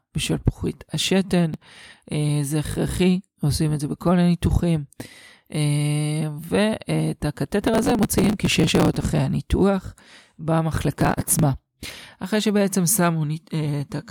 בשלפוחית השתן. אה, זה הכרחי, עושים את זה בכל הניתוחים. אה, ואת הקטטר הזה מוציאים כשש שעות אחרי הניתוח במחלקה עצמה. אחרי שבעצם שמו אה, את